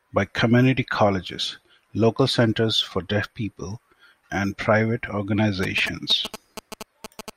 by community colleges, local centres for deaf people and private organisations.